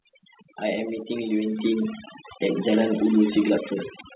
I Am meeting Leontine At Jalan Ulu Siglap First